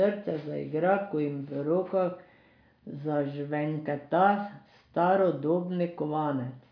srce zaigra, ko jim v rokah zažvenketa starodobni kovanec.